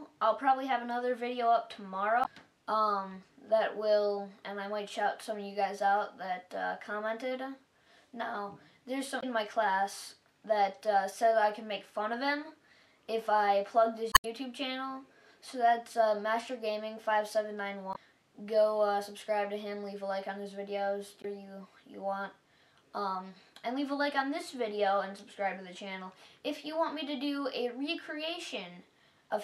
I'll probably have another video up tomorrow um, that will, and I might shout some of you guys out that uh, commented. Now, there's some in my class that uh, said I can make fun of him if I plugged his YouTube channel. So that's uh, Master Gaming 5791 go uh, subscribe to him, leave a like on his videos, do you, you want. Um, and leave a like on this video and subscribe to the channel if you want me to do a recreation of